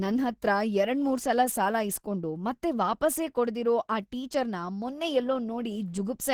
ನನ್ಹತ್ರ ಎರಡ್ಮೂರ್ಸಲ ಸಾಲ ಇಸ್ಕೊಂಡು ಮತ್ತೆ ವಾಪಸ್ಸೇ ಕೊಡ್ದಿರೋ ಆ ಟೀಚರ್‌ನ ಮೊನ್ನೆ ಎಲ್ಲೋ ನೋಡಿ ಜುಗುಪ್ಸೆ